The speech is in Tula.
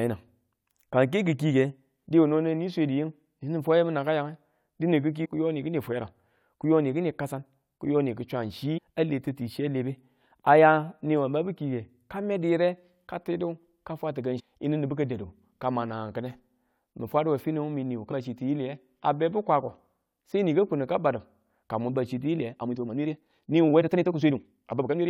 yinang, kang n ke ki̱kike, diwu no ne nin swedu ying nin ninfwa yamu yinang yange kikiku ki yoni kini fweram, kiyo ni kini kasan, kiyoni ki chwang chi, a le ti ti chiya lebe aya niwa mabu kike ka medu yire ka tidu la fwa tikan yinu nibu ka dadu ka naang ki̱ne, min fwadu we finiwu mini ka ma chi tiyileye a babi kwako, se ni ko kunu ka badu ka mun bau chi tiyileye a mwin tiwe mwan nwe riye niwu we titinitu ku kiswede a babu ka nwe